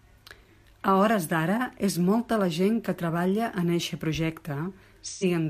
A hores d'ara és molta la gent que treballa en eixe projecte, siguen